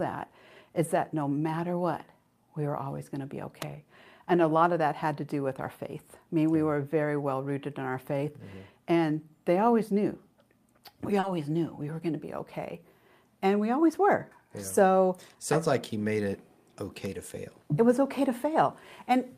that, is that no matter what, we were always going to be okay. And a lot of that had to do with our faith. I mean, we were very well rooted in our faith, mm-hmm. and they always knew. We always knew we were going to be okay, and we always were. Yeah. So sounds I, like he made it okay to fail. It was okay to fail. And,